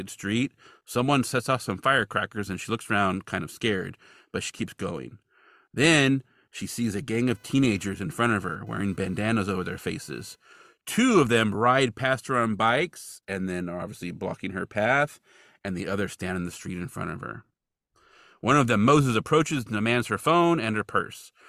street, someone sets off some firecrackers and she looks around kind of scared, but she keeps going. Then she sees a gang of teenagers in front of her wearing bandanas over their faces. Two of them ride past her on bikes and then are obviously blocking her path, and the other stand in the street in front of her. One of them, Moses, approaches and demands her phone and her purse.